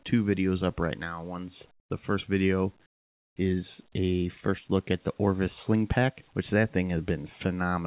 two videos up right now. One's the first video is a first look at the Orvis Sling Pack, which that thing has been phenomenal.